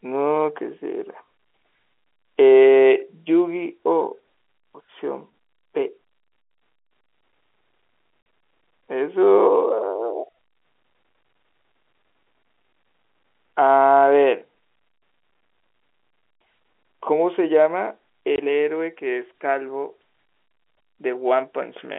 No, ¿qué será? Eh, Yu-Gi-Oh! Opción P. Eso. ah, A ver, ¿cómo se llama el héroe que es calvo de One Punch